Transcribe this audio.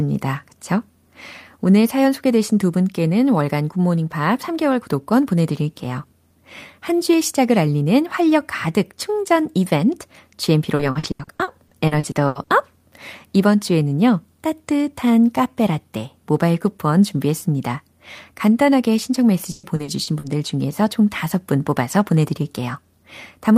만나십니다. 그쵸? 오늘 사연 소개되신 두 분께는 월간 굿모닝 팝 3개월 구독권 보내드릴게요. 한 주의 시작을 알리는 활력 가득 충전 이벤트, GMP로 영어 실력 업, 에너지도 업! 이번 주에는요, 따뜻한 카페라떼 모바일 쿠폰 준비했습니다. 간단하게 신청 메시지 보내주신 분들 중에서 총 5분 뽑아서 보내드릴게요. 담은